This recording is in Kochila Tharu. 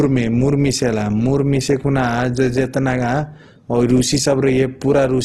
मे मूर मिसेला । मूर मिसे खुना जटना रूसी सब रहैय पूरा